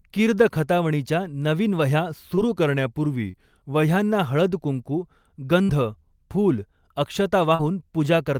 कीर्द खतावणीच्या नवीन वह्या सुरू करण्यापूर्वी वह्यांना हळद कुंकू, गंध, फूल, अक्षता वाहून पूजा